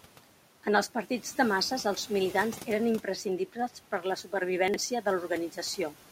En els partits de masses, els militants eren imprescindibles per a la supervivència de l'organització.